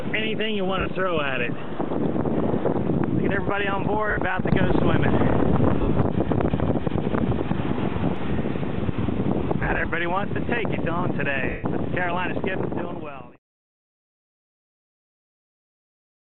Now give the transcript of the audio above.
anything you want to throw at it. Look at everybody on board about to go swimming. Not everybody wants to take it on today, but the Carolina Skiff is doing well.